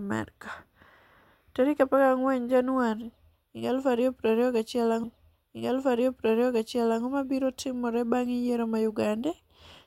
Amerka. 14 Januar 2021 Ang'o mabiro timore bang' yiero mar Uganda?